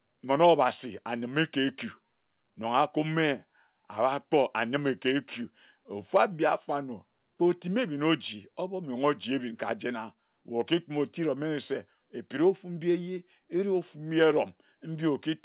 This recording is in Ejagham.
mono obasi ayimi ke-etu na akume abar kpor ayime ketu ofu abi afarnor kpe otime ebin kajena wae okikume otid omenghe se etid ofu mbi eje ere ofumbi erong mbi okitid